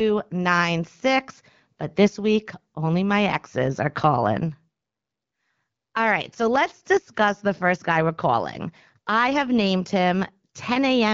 6296. But this week, only my exes are calling. All right, so let's discuss the first guy we're calling. I have named him 10 a.m.